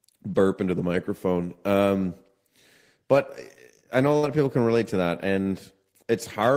burp into the microphone. Um, but I know a lot of people can relate to that, and it's hard,